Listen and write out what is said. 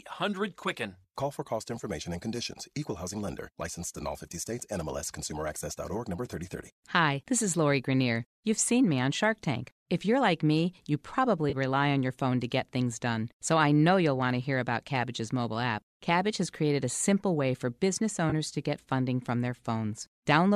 800 Quicken. Call for cost information and conditions. Equal housing lender. Licensed in all 50 states. NMLSConsumerAccess.org number 3030. Hi, this is Lori Greiner. You've seen me on Shark Tank. If you're like me, you probably rely on your phone to get things done, so I know you'll want to hear about Kabbage's mobile app. Kabbage has created a simple way for business owners to get funding from their phones. Download